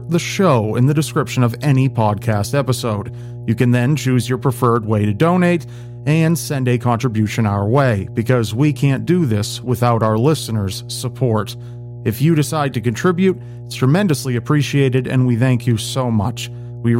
the show in the description of any podcast episode. You can then choose your preferred way to donate and send a contribution our way because we can't do this without our listeners' support. If you decide to contribute, it's tremendously appreciated and we thank you so much. We